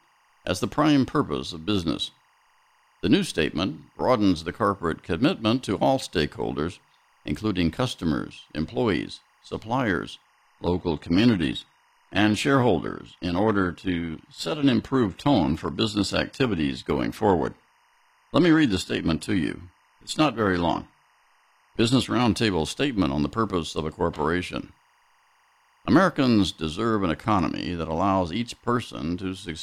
as the prime purpose of business. The new statement broadens the corporate commitment to all stakeholders, including customers, employees, suppliers, local communities, and shareholders, in order to set an improved tone for business activities going forward. Let me read the statement to you. It's not very long. Business Roundtable Statement on the Purpose of a Corporation. Americans deserve an economy that allows each person to